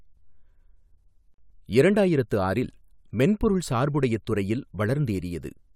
இரண்டாயிரத்து ஆறில் மென்பொருள் சாா்புடையத் துறையில் வளா்ந்தோியது.